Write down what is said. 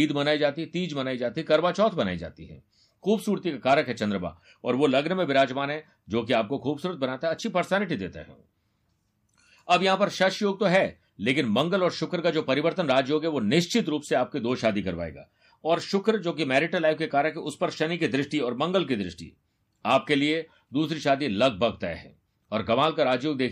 ईद मनाई जाती है तीज मनाई जाती है करवा चौथ मनाई जाती है खूबसूरती का कारक है चंद्रमा और वो लग्न में विराजमान है जो कि आपको खूबसूरत बनाता है अच्छी पर्सनैलिटी देता है अब यहां पर शश योग तो है लेकिन मंगल और शुक्र का जो परिवर्तन राजयोग है वो निश्चित रूप से आपके दो शादी करवाएगा और शुक्र जो कि मैरिटल लाइफ के कारक है उस पर शनि की दृष्टि और मंगल की दृष्टि आपके लिए दूसरी शादी लगभग तय है और कमाल का राजयोग